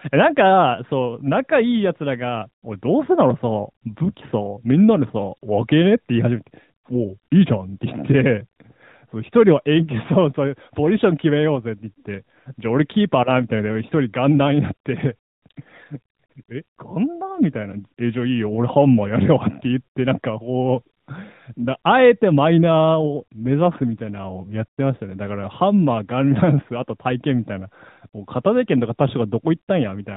え、なんか、そう、仲いい奴らが、俺どうせならさ、武器さ、みんなでさ、分けねって言い始めて、おう、いいじゃんって言って、そう一人は円形そうそういうポジション決めようぜって言って、じゃあ俺キーパーなみたいな、一人ガンダーになって、え、ガンダーみたいな、え、じゃあいいよ、俺ハンマーやるよって言って、なんかこう、なあえてマイナーを目指すみたいなのをやってましたね。だからハンマー、ガンランス、あと体験みたいな、もう片手剣とか他確がどこ行ったんやみたい